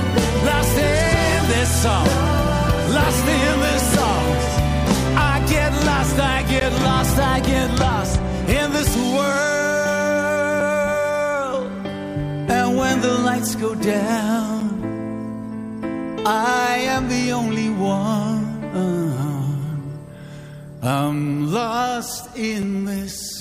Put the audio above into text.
get lost in this world. And when the lights go down, I am the only one. I'm lost in this